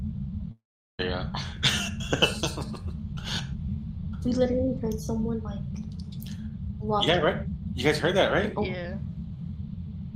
we literally heard someone like yeah, right? You guys heard that, right? Oh. Yeah.